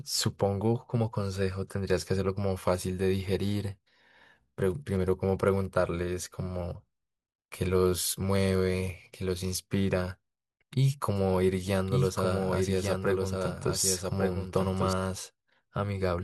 supongo como consejo tendrías que hacerlo como fácil de digerir. Pre- primero como preguntarles como qué los mueve, qué los inspira y como ir guiándolos a- hacia esa pregunta. Entonces como un tono más amigable